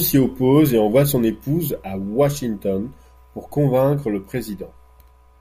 s'y oppose et envoie son épouse à Washington pour convaincre le président.